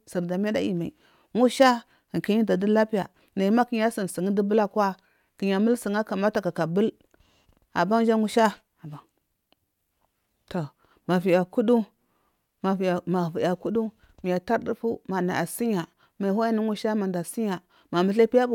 Suri damiya da ayimai. Ngusha kunayi inda dalapiya nayi ma kunayi asini sun dubulu akowa ku nayi amul sun akamata kaka bul. Aban ja ngusha to ma viyi ashudu ma viyi akudu mayu aturi dufu manaya asiya ma yu anayi anu ngusha manda asiya. Ma muthupi abu